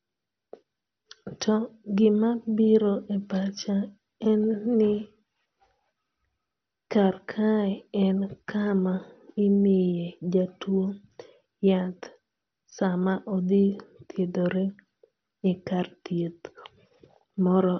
to gima biro e pacha en ni kar kae en kama imiye jatuo yath sama odhi thiedhore e kar thieth moro